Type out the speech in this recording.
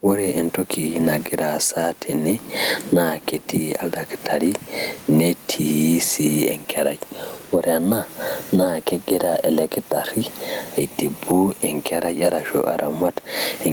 Ore entoki nagiraa aasa tene na ketii aldaktari netii sii enkerai. Ore ena naa kegiraa ele nkitarii aitibu enkerai arasho aramaat